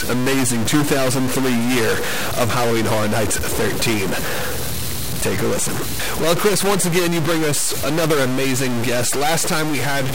amazing 2003 year of Halloween Horror Nights 13. Take a listen. Well, Chris, once again, you bring us another amazing guest. Last time we had